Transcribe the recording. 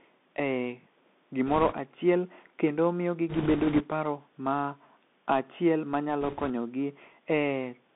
e gimoro achiel, kendo miyogi gibedo gi paro ma achiel ma nyalo konyogi e